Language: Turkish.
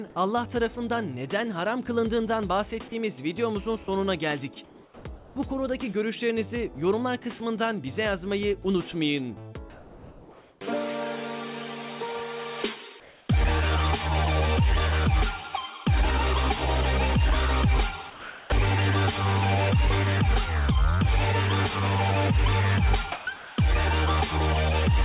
Allah tarafından neden haram kılındığından bahsettiğimiz videomuzun sonuna geldik. Bu konudaki görüşlerinizi yorumlar kısmından bize yazmayı unutmayın.